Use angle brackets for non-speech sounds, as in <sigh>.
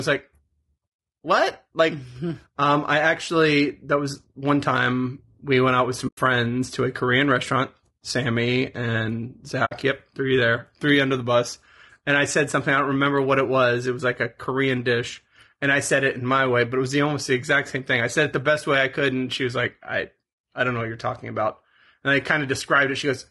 was like, what? Like, <laughs> um, I actually that was one time we went out with some friends to a Korean restaurant Sammy and Zach. Yep, three there, three under the bus. And I said something. I don't remember what it was. It was like a Korean dish, and I said it in my way, but it was the, almost the exact same thing. I said it the best way I could, and she was like, "I, I don't know what you're talking about." And I kind of described it. She goes,